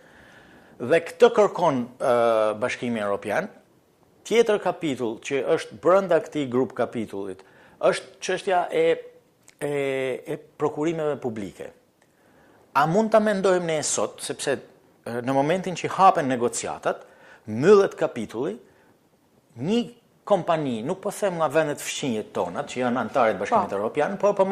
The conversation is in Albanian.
dhe këtë kërkon eh, bashkimi Europian, tjetër kapitull që është brenda këtij grup kapitullit është çështja e e e prokurimeve publike. A mund ta mendojmë ne sot sepse në momentin që hapen negociatat, mëllet kapitulli, një kompani, nuk po them nga vendet fqinje tona, që janë anëtarë të po. Bashkimit Evropian, por po